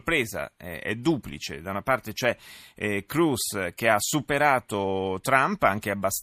sorpresa è, è, duplice. Da una parte c'è eh, Cruz che ha superato Trump anche